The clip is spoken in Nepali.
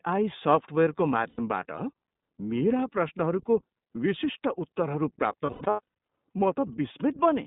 एआई सफ्टवेयरको माध्यमबाट मेरा प्रश्नहरूको विशिष्ट उत्तरहरू प्राप्त हुँदा म त विस्मित बनेँ।